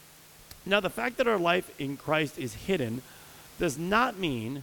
Now, the fact that our life in Christ is hidden does not mean